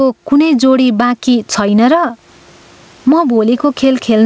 कुनै जोडी बाँकी छैन र? म भोलिको खेल खेल्न